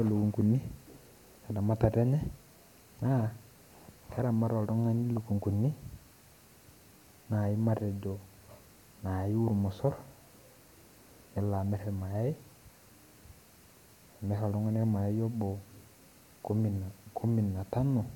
olukunkuni eramatata enye, naa keramat oltung'ani lukunkuni, nai matejo nayu irmosor nelo amir irmayai, imir oltung'ani ormayai obo kumi na tano,